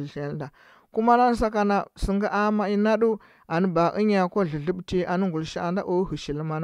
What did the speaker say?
hyel da kuma nan sakana sɚnghɚ a mai naɗu anɚ bara ɚnya kwa lɚlɚbtiyiyi anɚ guilisha’o na o hɚa shili man